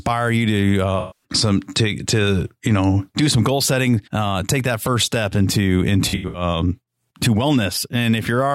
inspire you to uh, some to to you know do some goal setting. Uh, take that first step into into um, to wellness. And if you're